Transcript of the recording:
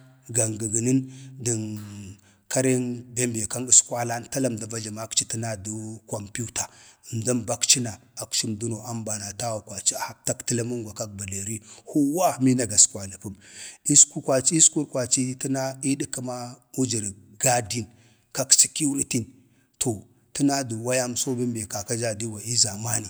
gangənon dən karen bem be kan əskwalan tala amok va jləmakci duu kompiuta, əmdan bakci na akci əmdəno ambanatawa kwaci a haptak təlaməngwa kak baderi huuwa mina gaskwdəpəm. isku kwaci isku kwaci əna iidək kəma wujərək gadin, kak səkiwrtin, to təna dən wayamso bem be kaka jaa diiwa ii zamanən